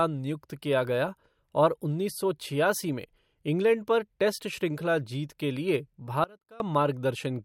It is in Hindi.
नियुक्त किया गया और उन्नीस सौ छियासी में इंग्लैंड पर टेस्ट श्रृंखला जीत के लिए भारत का मार्गदर्शन